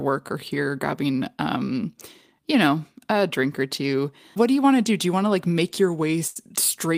work are here grabbing, um, you know, a drink or two. What do you want to do? Do you want to like make your way straight